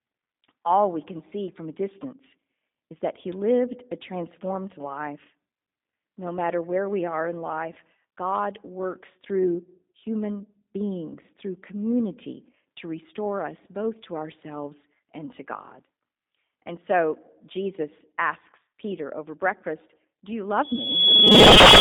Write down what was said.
all we can see from a distance is that he lived a transformed life. No matter where we are in life, God works through human beings, through community, to restore us both to ourselves and to God. And so Jesus asks Peter over breakfast, Do you love me? But